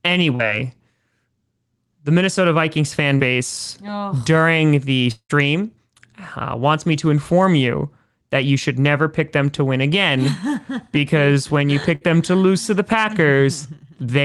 anyway, the Minnesota Vikings fan base Oh. during the stream uh, wants me to inform you that you should never pick them to win again because when you pick them to lose to the Packers, they